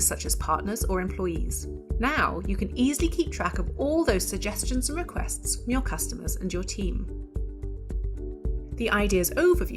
such as partners or employees. Now you can easily keep track of all those suggestions and requests from your customers and your team. The Ideas Overview